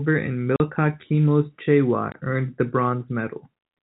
and Milcah Chemos Cheywa earned the bronze medal.